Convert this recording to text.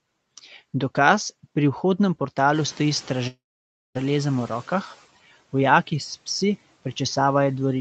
Dokaz, pri vhodnem portalu stoji stražar mitraljezom v rokah, vojaki s psi prečesavajo